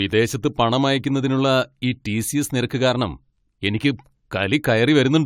വിദേശത്ത് പണം അയക്കുന്നതിനുള്ള ഈ ടി.സി.എസ്. നിരക്ക് കാരണം എനിക്ക് കലി കയറി വരുന്നുണ്ട്.